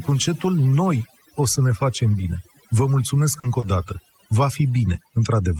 cu încetul noi o să ne facem bine. Vă mulțumesc încă o dată. Va fi bine, într-adevăr.